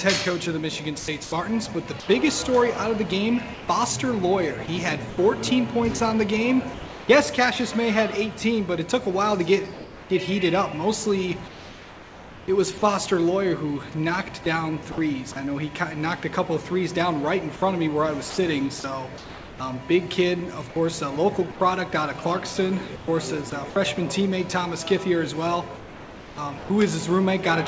head coach of the Michigan State Spartans, but the biggest story out of the game, Foster Loyer. He had 14 points on the game. Yes, Cassius May had 18, but it took a while to get get heated up, mostly it was Foster Loyer who knocked down threes. I know he knocked a couple of threes down right in front of me where I was sitting. So, um, big kid, of course, a local product out of Clarkston. Of course, his uh, freshman teammate Thomas Kithier as well, um, who is his roommate. Got a